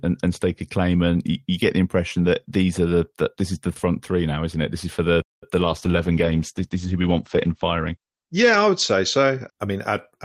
and, and stake a claim, and you, you, get the impression that these are the that this is the front three now, isn't it? This is for the, the last eleven games. This, this is who we want fit and firing. Yeah, I would say so. I mean,